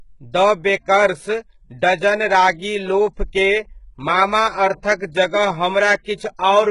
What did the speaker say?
द baker's dozen ragi loaf के मामाअर्थ'क जगह हमरा किछु आओर